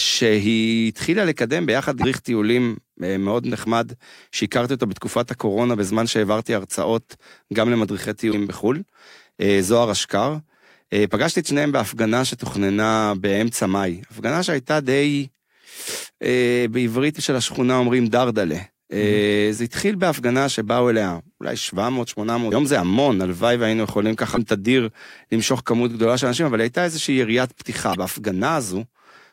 שהיא התחילה לקדם ביחד מדריך טיולים אה, מאוד נחמד, שהכרתי אותו בתקופת הקורונה, בזמן שהעברתי הרצאות גם למדריכי טיולים בחו"ל, זוהר אשכר. פגשתי את שניהם בהפגנה שתוכננה באמצע מאי, הפגנה שהייתה די, בעברית של השכונה אומרים דרדלה. Mm-hmm. זה התחיל בהפגנה שבאו אליה אולי 700-800 שהיום זה המון, הלוואי והיינו יכולים ככה תדיר למשוך כמות גדולה של אנשים, אבל הייתה איזושהי יריית פתיחה, ובהפגנה הזו,